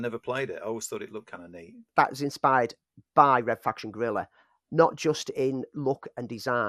never played it. I always thought it looked kind of neat. That was inspired by Red Faction Guerrilla, not just in look and design,